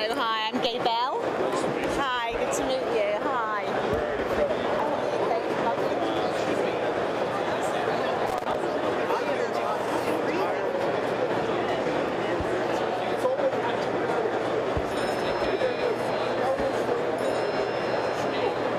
Hello, hi, I'm Gay Bell. Hi, good to meet you. Hi.